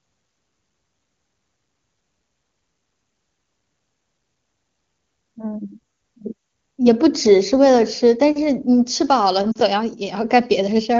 嗯，也不只是为了吃，但是你吃饱了，你总要也要干别的事